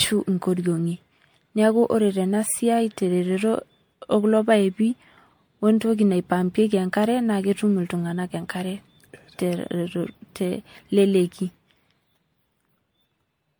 nkoriengii. Naaku ore tanaa siai te retetoo ee kuloo paipii oo ntokii naipampiekii enkaree naa kotum eltunganak ee nkare te lelekii